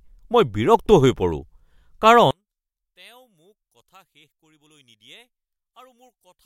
মই বিৰক্ত হৈ পৰোঁ কাৰণ তেওঁ মোক কথা শেষ কৰিবলৈ নিদিয়ে আৰু মোৰ কথাৰ